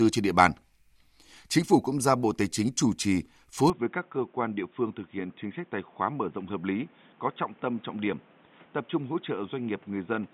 tư trên địa bàn. Chính phủ cũng ra Bộ Tài chính chủ trì phối hợp với các cơ quan địa phương thực hiện chính sách tài khoá mở rộng hợp lý, có trọng tâm trọng điểm, tập trung hỗ trợ doanh nghiệp người dân